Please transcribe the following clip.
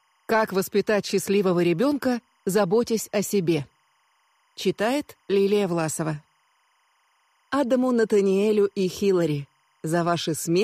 Как воспитать счастливого ребенка, заботясь о себе. Читает Лилия Власова. Адаму, Натаниэлю и Хиллари за ваши